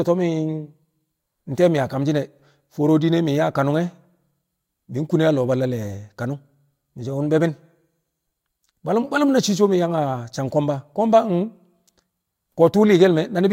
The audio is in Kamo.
nte mi a kamshin e foro diine mi yaa a kanu e min kune a lobala le kanu mi sho wun bebin bwalum bwalum na chicho min yang a shang komba komba ko li kel me e na nibi